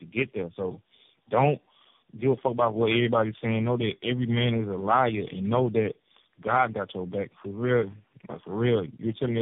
to get there. So don't give a fuck about what everybody's saying. Know that every man is a liar and know that God got your back for real. Like for real, you're telling